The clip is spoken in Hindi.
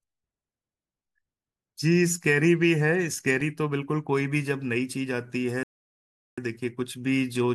जी स्कैरी भी है स्कैरी तो बिल्कुल कोई भी जब नई चीज आती है देखिए कुछ भी जो